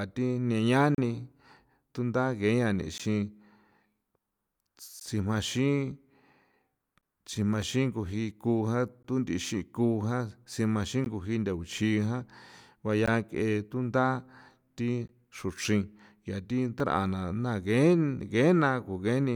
gathi ne yani thuntha yeña nixin tsijmaxin nguji ku jan thunth'ixi ku jan, ximaxin nguji ndaguxi jan, baya ng'e thuntha thi xruchrin yathi ndar'a na na gen gena gu geni